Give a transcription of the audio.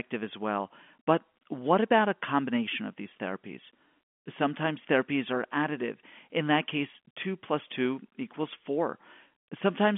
as well. But what about a combination of these therapies? Sometimes therapies are additive. In that case, 2 plus 2 equals 4. Sometimes